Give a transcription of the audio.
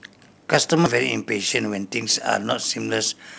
customers very impatient when things are not seamless